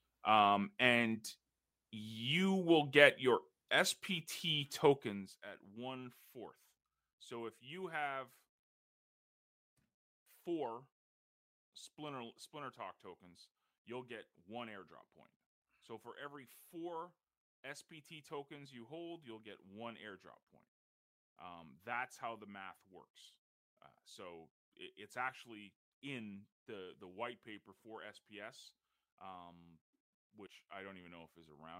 Um, and you will get your SPT tokens at one fourth. So if you have four Splinter Splinter Talk tokens, you'll get one airdrop point. So for every four SPT tokens you hold, you'll get one airdrop point. Um, that's how the math works. Uh, so it, it's actually in the the white paper for SPS. Um, which I don't even know if is around